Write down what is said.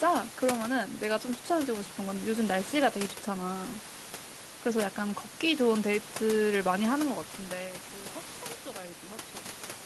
진짜? 그러면은 내가 좀 추천해주고 싶은 거는 요즘 날씨가 되게 좋잖아. 그래서 약간 걷기 좋은 데이트를 많이 하는 것 같은데 그 서촌 쪽 알지? 서촌.